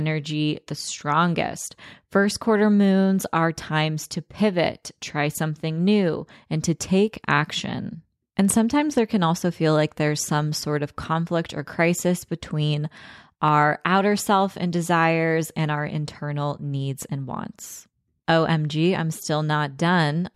energy the strongest. First quarter moons are times to pivot, try something new, and to take action. And sometimes there can also feel like there's some sort of conflict or crisis between our outer self and desires and our internal needs and wants. OMG, I'm still not done.